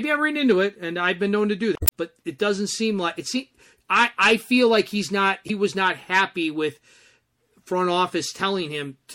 I'm reading into it, and I've been known to do but it doesn't seem like it. See, I I feel like he's not he was not happy with front office telling him to